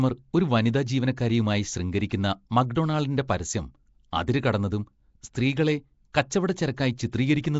ഒരു വനിതാ ജീവനക്കാരിയുമായി ശൃംഗരിക്കുന്ന മക്ഡൊണാൾഡിന്റെ പരസ്യം അതിരുകടന്നതും സ്ത്രീകളെ കച്ചവടച്ചരക്കായി ചിത്രീകരിക്കുന്നതുമാണ്.